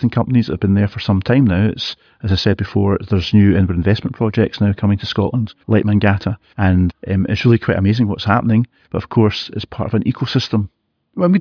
companies that have been there for some time now. It's, as I said before, there's new inward investment projects now coming to Scotland, like Mangata. And um, it's really quite amazing what's happening. But of course, it's part of an ecosystem. When we